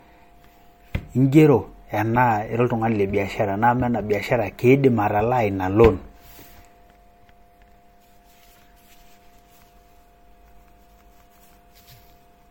ing'ero anaa ira olting'ani le biashara amaa ina biashara keidim atalaa ina loan.